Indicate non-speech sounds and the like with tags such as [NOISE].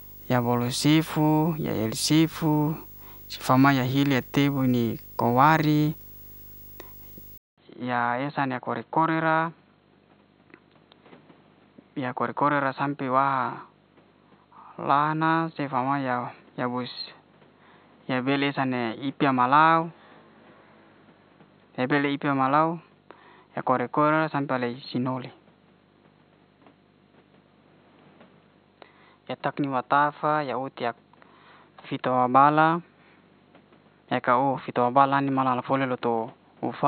ya bolo sifu, ya el sifu cef fama'ya he'let tebu ne kowari [HESITATION] ya esa na kore kore'ra. ya kore kore'ra sampe wa'ha lanak sefa mae ya [HESITATION] ya belis sa ne ipa malauw ya bele ipa malau ya kore kore sampe lei sinoli ye tak ne wata'fa ya uhti yak fita wa bala ye'ka of fi'to yabala mala'la fole'la to